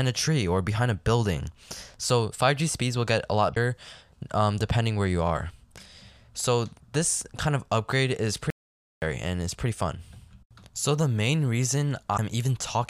a tree or behind a building. So 5G speeds will get a lot better um, depending where you are. So this kind of upgrade is pretty necessary and it's pretty fun. So the main reason am even talking